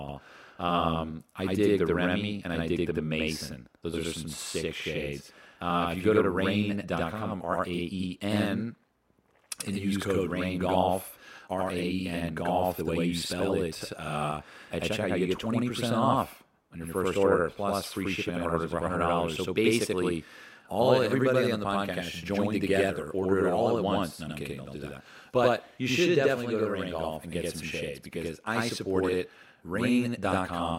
all. Um, I dig the Remmy and I dig the Mason. Those are some sick shades. Uh, if you go to raen.com, R A E N, and use code RAEN GOLF, R A E N GOLF, the way you spell it, uh, at checkout, you get 20% off on your first order, plus free shipping on orders over $100. So basically, all everybody on the podcast should join together, order it all at once. No, I'm kidding, don't do that. But you should definitely go to RAEN Golf and get some shades because I support it. Raen.com,